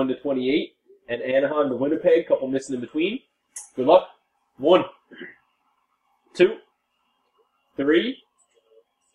to 28, and Anaheim to Winnipeg. Couple missing in between. Good luck. One, two, three,